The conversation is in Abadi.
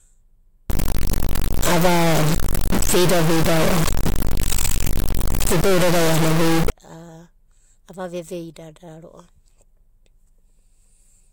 ava veidaveida ro'ava. Iboudadai a'ana avaveveida ro'ava,